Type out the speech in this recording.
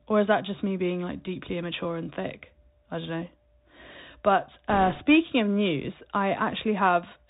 Or is that just me being like deeply immature and thick? I don't know. But uh, speaking of news, I actually have